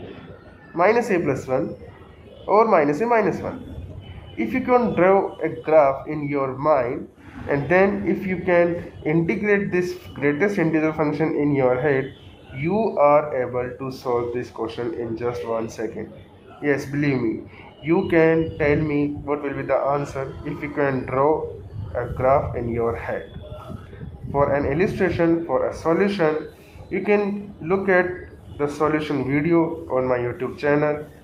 minus a plus 1 or minus a minus 1? If you can draw a graph in your mind and then if you can integrate this greatest integer function in your head you are able to solve this question in just one second yes believe me you can tell me what will be the answer if you can draw a graph in your head for an illustration for a solution you can look at the solution video on my youtube channel